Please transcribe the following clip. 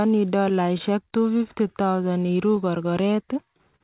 dolaisiek 250,000 iruu korkoret?